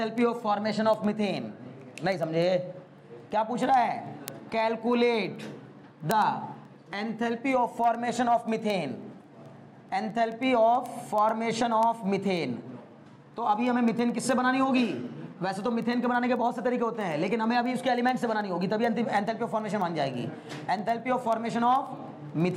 enthalpy of formation of methane नहीं समझे क्या पूछ रहा है calculate the enthalpy of formation of methane enthalpy of formation of methane तो अभी हमें मिथेन किससे बनानी होगी वैसे तो मिथेन के बनाने के बहुत से तरीके होते हैं लेकिन हमें अभी उसके एलिमेंट से बनानी होगी तभी एंथैल्पी ऑफ फॉर्मेशन बन जाएगी एंथैल्पी ऑफ फॉर्मेशन ऑफ